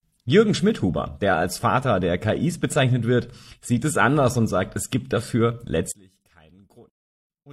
Jürgen Schmidhuber, der als Vater der KIs bezeichnet wird, sieht es anders und sagt, es gibt dafür letztlich keinen Grund. Und